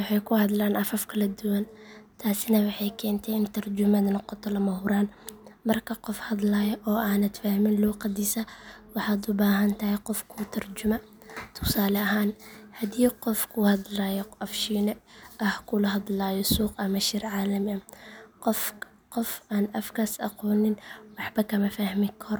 waxay ku hadlaan afaf kala duwan, taasina waxay keentay in tarjumaaddu noqoto lama huraan. Marka qof hadlayo oo aanad fahmin luuqaddiisa, waxaad u baahan tahay qof kuu tarjuma. Tusaale ahaan, haddii qof ku hadlaya af Shiine ah kula hadlayo suuq ama shir caalami ah, qof aan afkaas aqoonin waxba kama fahmi karo.